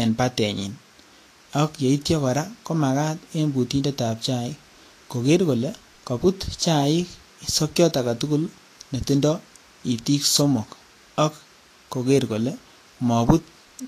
en batenyin ak yeityo kora komakat en butindet ab chaik koker kolee kobut chaik sokiot aketukul netindo itiik somok ak kokeer kolee mobut